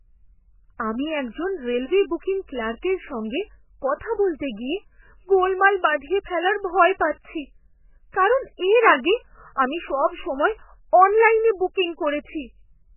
আমি একজন railway booking ক্লার্কের সঙ্গে কথা বলতে গিয়ে গোলমাল বাধিয়ে ফেলার ভয় পাচ্ছি, কারণ এর আগে আমি সবসময় অনলাইনে বুকিং করেছি।